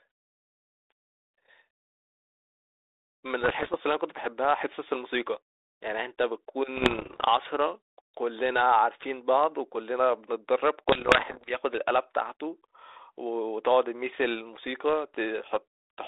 من الحصص اللي انا كنت بحبها حصص الموسيقى يعني انت بتكون عشرة كلنا عارفين بعض وكلنا بنتدرب كل واحد بياخد الآلة بتاعته و- وتقعد تميس الموسيقى تحط